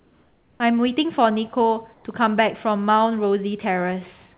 I'm waiting for Nichol to come back from Mount Rosie Terrace